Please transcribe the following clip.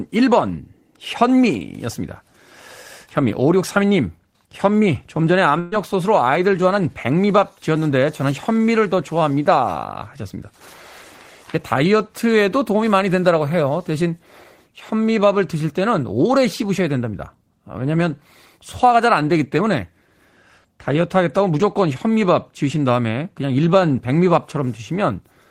1번 현미였습니다. 현미 5632님. 현미 좀 전에 압력솥으로 아이들 좋아하는 백미밥 지었는데 저는 현미를 더 좋아합니다 하셨습니다. 다이어트에도 도움이 많이 된다고 해요. 대신 현미밥을 드실 때는 오래 씹으셔야 된답니다. 아, 왜냐하면 소화가 잘 안 되기 때문에 다이어트 하겠다고 무조건 현미밥 지으신 다음에 그냥 일반 백미밥처럼 드시면